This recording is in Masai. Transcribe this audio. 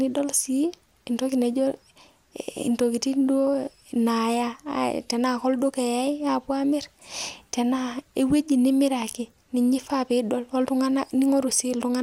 nidol sii, entoki naijo, intokiting duo naaya tenaa olduka eyai aapwo aamirr, tenaa ewueji nimiraki ninye ifaa piidol, woltung'anak limiraki, ning'oru sii iltung'anak